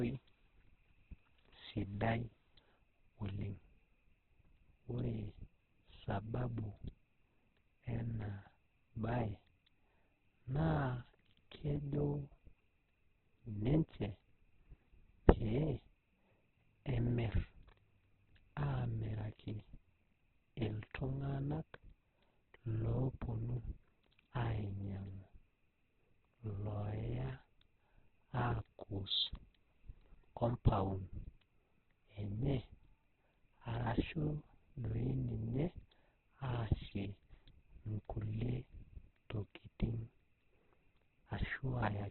sidai oleng. ore sababu ena bae naa kejo ninche pee emir amiraki iltunganak loponu ainyiangu , loya akus compound enye , arashu doi ninye aasie nkunyie tokitin ashu ayaki